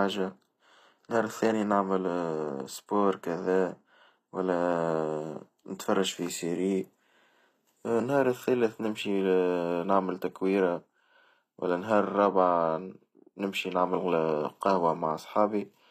حاجة، النهار الثاني نعمل سبور كذا والا نتفرج في سيري ،النهار الثالث نمشي نعمل تكويرة، النهار الرابع نمشي نعمل قهوة مع صحابي،